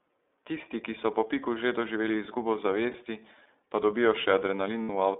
Tisti, ki so po piku že doživeli izgubo zavesti, pa dobijo še adrenalin v